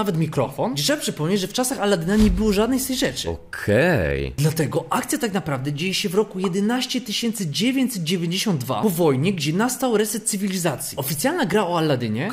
nawet mikrofon. Gdzie trzeba przypomnieć, że w czasach Aladyna nie było żadnej z tych rzeczy. Okej. Okay. Dlatego akcja tak naprawdę dzieje się w roku 11992 po wojnie, gdzie nastał reset cywilizacji. Oficjalna gra o Aladynie